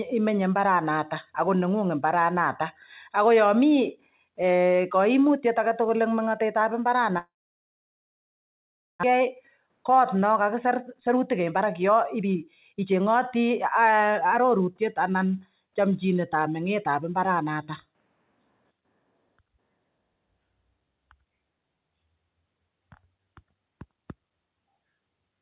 imenye mbaranatak ako neng'ung' mbaranatak. Ako yami kaimitiet age tugul eng' meng'atet ap i mbaranatak kot no kakisir sirutiik en parak yo ipi cheng'ati arorutiet anan chamchinet ap meng'et ap mbaranatak.